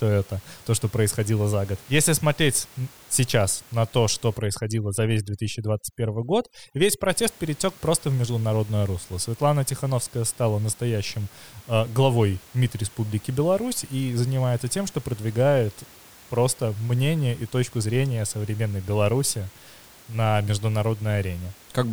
это, то, что происходило за год. Если смотреть сейчас на то, что происходило за весь 2021 год, весь протест перетек просто в международное русло. Светлана Тихановская стала настоящим э, главой МИД Республики Беларусь и занимается тем, что продвигает просто мнение и точку зрения современной Беларуси на международной арене. Как